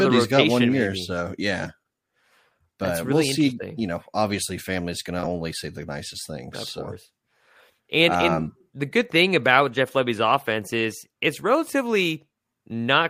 good. of the He's rotation. He's got one year, maybe. so yeah. But really we'll see. You know, obviously, family's gonna only say the nicest things. Of so. course. And, um, and the good thing about Jeff Lebby's offense is it's relatively not